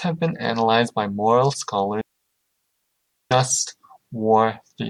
have been analyzed by moral scholars Just War